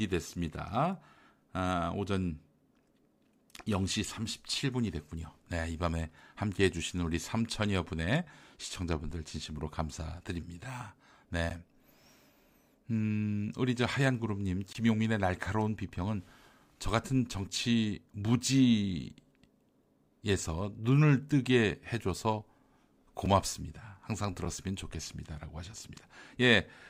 됐습니다. 아, 오전 0시 37분이 됐군요. 네, 이 밤에 함께 해주신 우리 3천여 분의 시청자분들 진심으로 감사드립니다. 네. 음, 우리 저 하얀 그룹님, 김용민의 날카로운 비평은 저 같은 정치 무지에서 눈을 뜨게 해줘서 고맙습니다. 항상 들었으면 좋겠습니다라고 하셨습니다. 예,